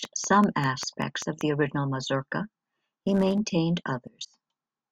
some aspects of the original mazurka, he maintained others.